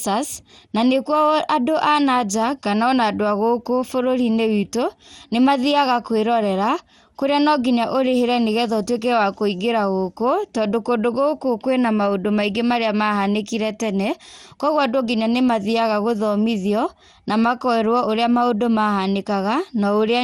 Jesus, na nĩkuo andũ a nanja, kana ona andũ a gũkũ bũrũrinĩ witũ, nĩmathiaga kwĩrorera, kũrĩa nonginya ũrĩhĩre nĩgetha ũtuĩke wa kũingĩra gũkũ, tondũ kũndũ gũkũ kwĩna maũndũ maingĩ marĩa mahanĩkire tene, koguo andũ nginya nĩmathiaga gũthomithio, na makerwo urĩa maũndũ mahanĩkaga, na ũrĩa